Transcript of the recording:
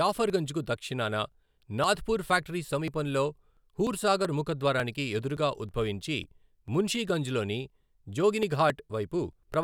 జాఫర్గంజ్కు దక్షిణాన, నాథ్పూర్ ఫ్యాక్టరీ సమీపంలో హూర్సాగర్ ముఖద్వారానికి ఎదురుగా ఉద్భవించి, మున్షిగంజ్లోని జోగినిఘాట్ వైపు